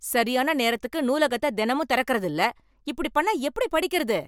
சரியான நேரத்துக்கு நூலகத்த தினமும் திறக்கறது இல்ல. இப்படி பண்ணா எப்படி படிக்கறது.